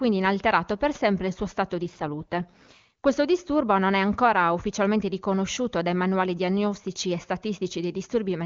quindi inalterato per sempre il suo stato di salute. Questo disturbo non è ancora ufficialmente riconosciuto dai manuali diagnostici e statistici dei disturbi